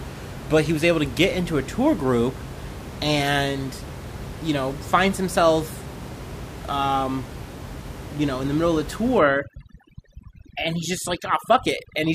but he was able to get into a tour group and, you know, finds himself um, you know, in the middle of the tour, and he's just like, ah, oh, fuck it, and